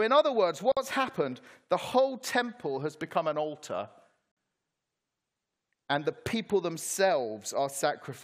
in other words, what's happened? The whole temple has become an altar, and the people themselves are